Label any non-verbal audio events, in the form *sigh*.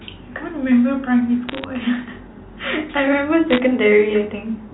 I can't remember primary school eh *laughs* I remember secondary I think